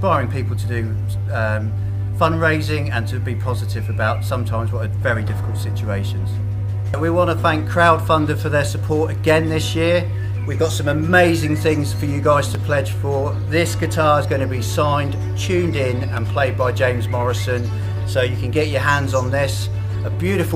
inspiring people to do um, fundraising and to be positive about sometimes what are very difficult situations. We want to thank Crowdfunder for their support again this year. We've got some amazing things for you guys to pledge for. This guitar is going to be signed, tuned in and played by James Morrison. So you can get your hands on this. A beautiful